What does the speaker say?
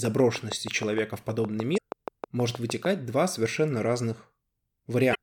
заброшенности человека в подобный мир может вытекать два совершенно разных варианта.